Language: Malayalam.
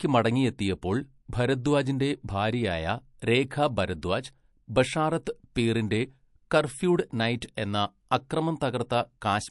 മടങ്ങിയെത്തിയപ്പോൾ ഭരദ്വാജിൻ്റെ ഭാര്യയായ രേഖ ഭരദ്വാജ്, ബഷാറത്ത് പീറിൻ്റെ 'കർഫ്യൂഡ് നൈറ്റ്' എന്ന, അക്രമം തകർത്ത